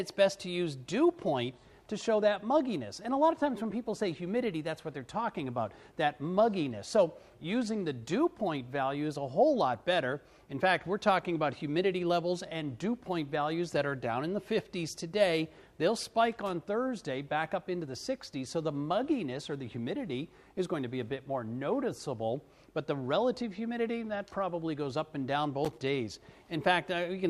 it's best to use dew point to show that mugginess. And a lot of times when people say humidity, that's what they're talking about, that mugginess. So using the dew point value is a whole lot better. In fact, we're talking about humidity levels and dew point values that are down in the 50s today They'll spike on Thursday back up into the 60s, so the mugginess or the humidity is going to be a bit more noticeable, but the relative humidity, that probably goes up and down both days. In fact, uh, we can